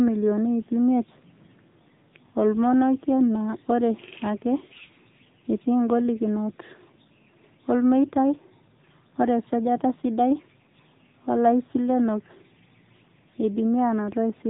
milioni iip imiet, olmonokia naa ore ake etii igolikinot olmeitai, ore esajati sidai oolaisilenok eidimia aanoto